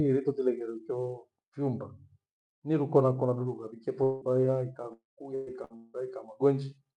hericho tilegherito vyumba ni kukona kona du kavikie pho nyumbaya hii kaa nguku, hiya ikaa haikaa mgonji,